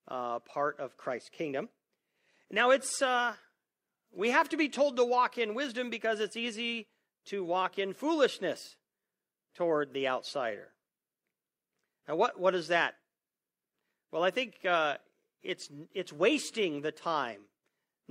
uh, part of Christ's kingdom. Now, it's, uh, we have to be told to walk in wisdom because it's easy to walk in foolishness toward the outsider. Now, what, what is that? Well, I think uh, it's, it's wasting the time